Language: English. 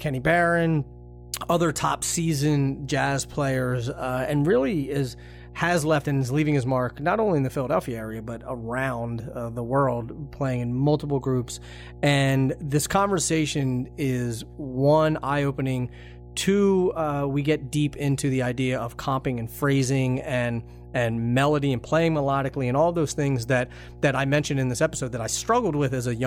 Kenny Barron, other top season jazz players uh, and really is has left and is leaving his mark not only in the Philadelphia area but around uh, the world playing in multiple groups and this conversation is one eye opening two uh, we get deep into the idea of comping and phrasing and and melody and playing melodically and all those things that that I mentioned in this episode that I struggled with as a